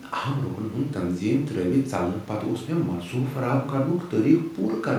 اہم رُکنن ہنٛد تنظیم ترٛٲوتھ ژلنہٕ پتہٕ اوس مےٚ منصوٗبہٕ فراہم کرنک تاریخ پورٕ کرنس